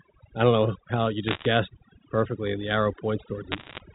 I don't know, pal, you just guessed perfectly and the arrow points towards him.